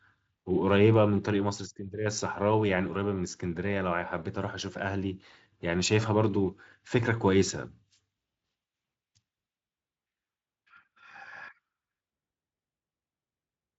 وقريبه من طريق مصر اسكندريه الصحراوي يعني قريبه من اسكندريه لو حبيت اروح اشوف اهلي يعني شايفها برضو فكره كويسه